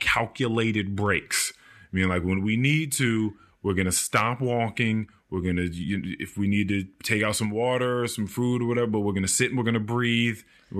calculated breaks. I mean, like when we need to, we're gonna stop walking. We're gonna, if we need to take out some water, or some food, or whatever, but we're gonna sit and we're gonna breathe. We're